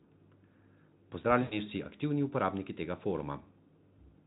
Pozdravljeni vsi aktivni uporabniki tega foruma.